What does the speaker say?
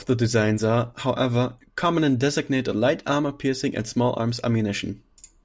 the designs are, however, common in designated light armor-piercing small arms ammunition.